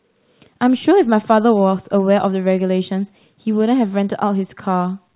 I'm sure if my father was aware of the regulations he wouldn't have rented out his car